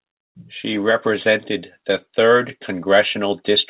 She represented the Third congressional district